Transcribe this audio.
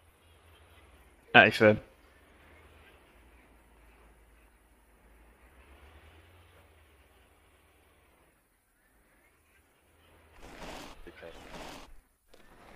Even.